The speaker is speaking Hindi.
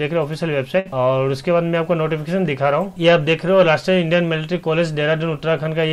देख रहे हो ऑफिशियल वेबसाइट और उसके बाद मैं आपको नोटिफिकेशन दिखा रहा हूँ ये आप देख रहे हो Rashtriya Indian military college Dehradun Uttarakhand का